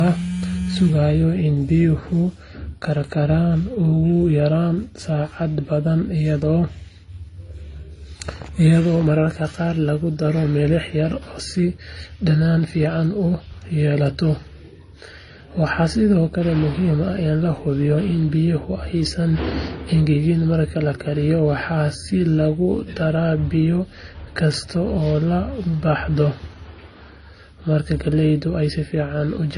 iyada oo mar qar lagu daro milix, waxaa si lagu dara biyo kasta oo la baxda marka galeydu si ukarto.